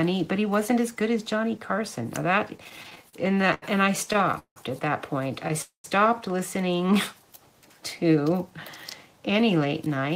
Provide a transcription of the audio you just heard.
funny, but he wasn't as good as Johnny Carson. Now that, and that, and I stopped at that point. I stopped listening to any late night